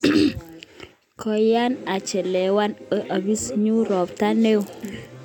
Koian achelewan ait opisi nyu ropta ne oo